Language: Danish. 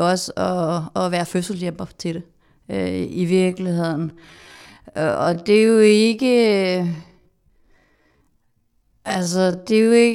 os og, og være fødselshjælper til det øh, i virkeligheden. Øh, og det er jo ikke... Altså, det er jo ikke